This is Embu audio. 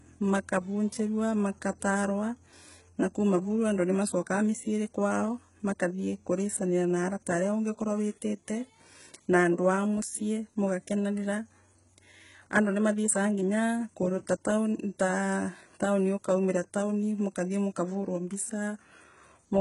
thayu